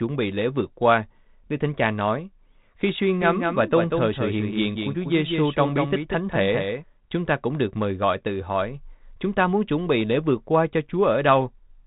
chuẩn bị lễ vượt qua, Đức Thánh Cha nói: Khi suy ngẫm và tôn thờ sự hiện diện của Chúa Giêsu trong bí tích thánh thể, chúng ta cũng được mời gọi tự hỏi, chúng ta muốn chuẩn bị lễ vượt qua cho Chúa ở đâu